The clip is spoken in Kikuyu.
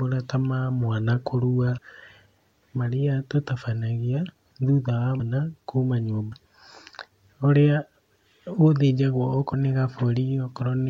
ta ma mwana kũrua, marĩa tũtabanagia thutha wa mwana kuma nyũmba ũrĩa gũthĩnjagwo okorwo nĩ gabũri, okorwo